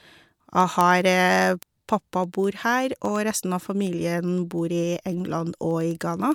jeg har Pappa bor her, og reisten av familien bor i England og i Ghana.